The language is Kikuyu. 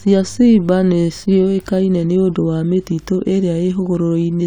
cia Shimba nĩ ciĩkaine nĩ ũndũ wa mĩtitũ ĩrĩa ĩrĩ hũgũrũrũ-inĩ